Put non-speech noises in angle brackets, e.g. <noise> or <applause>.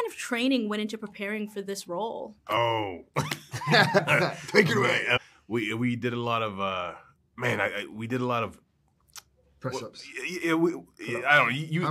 of training went into preparing for this role? Oh, <laughs> take it away. Um, we we did a lot of uh, man. I, I, we did a lot of Press ups. Yeah, I don't know. You, How